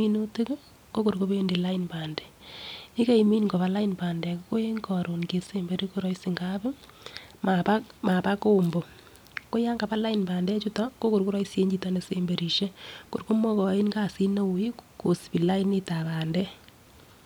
minutik ko kor kopendii lain pandek, yekeimin koba lain pandek ko en korun kesemberi ko roisi ngapi maba maba kombo ko yon kaba lain pandek chuton ko kor koroisi en chito ne semberishe ko kor komokoin kasit neui kosibi lainitab pandek.